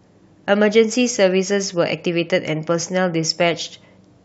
emergency services were activated and personnel dispatched